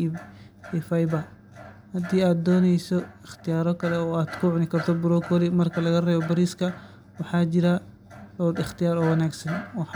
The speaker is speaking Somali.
ah sida fitamiino. Marka laga reebo bariiska oo ah cunno dhaqameed aad u badan oo dadku ku cunaan brokolli-ga, waxaa